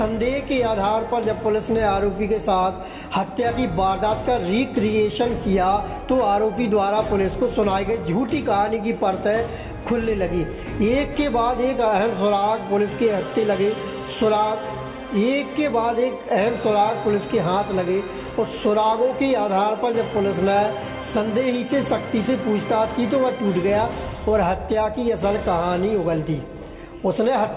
संदेह के आधार पर जब पुलिस ने आरोपी के साथ हत्या की वारदात का रिक्रिएशन किया तो आरोपी द्वारा पुलिस को सुनाई गई झूठी कहानी की परतें खुलने लगी एक के बाद एक अहम सुराग पुलिस के हत्ते लगे सुराग एक के बाद एक अहम सुराग पुलिस के हाथ लगे और सुरागों के आधार पर जब पुलिस ने संदेही से सख्ती से पूछताछ की तो वह टूट गया और हत्या की असल कहानी उगल दी उसने हत्या